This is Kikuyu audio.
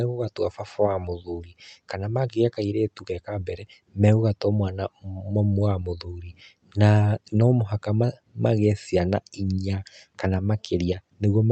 baba wa mũthuri, kana mangĩgĩa kairetu ge kambere megũgatua mami wa mũthuri. Na nomũhaka magĩe ciana inya, kana makĩrĩa nĩgũo